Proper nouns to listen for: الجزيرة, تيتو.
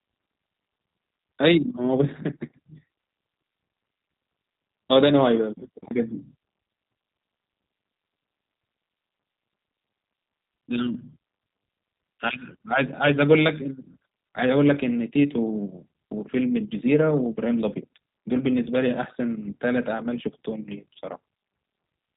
ايوه ما هو هو ده نوعي بقى في الحاجات دي ده نوعي. عايز عايز عايز اقول لك إن- عايز اقول لك ان تيتو وفيلم الجزيره وابراهيم الابيض دول بالنسبه لي احسن ثلاث اعمال شفتهم ليه بصراحه